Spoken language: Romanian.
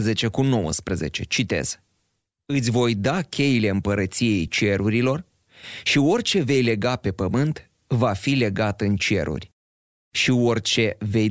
cu 19, citez. Îți voi da cheile împărăției cerurilor și orice vei lega pe pământ va fi legat în ceruri și orice vei